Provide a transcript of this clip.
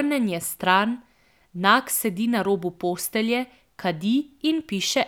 Obrnjen je stran, nag sedi na robu postelje, kadi in piše